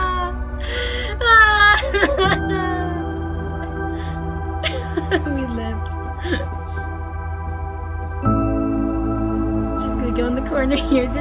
we lived. Just gonna go in the corner here. This